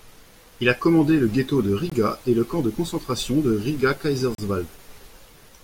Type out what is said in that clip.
Il a commandé le Ghetto de Riga et le camp de concentration de Riga-Kaiserwald.